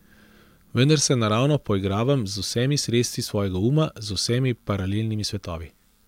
Vendar se naravno poigravam z vsemi sredstvi svojega uma, z vsemi paralelnimi svetovi.